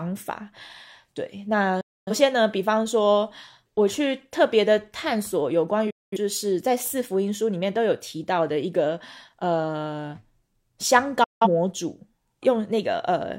法。对，那先呢，比方说我去特别的探索有关就是在四福音书里面都有提到的一个呃香膏模组，用那个呃